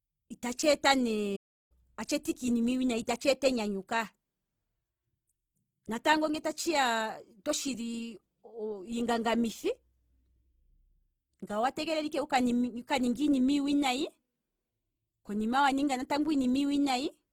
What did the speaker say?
Ita tsheeta ne. atsheeta ike iinima iiwinayi, ita tshi eta enyanyu ka, natango nge ta tshiya to shili iingangamithi ngano owa tegelela ike wuka ninge iinima iiwinayi, konima waninga iinima iiwinayi